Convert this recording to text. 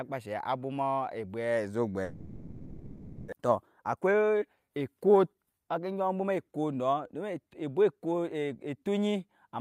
akpa enshee a bwomaa ebwɛ ozo gberee tɔ akwai ekɔt ema ŋke gyɔɔ embwoma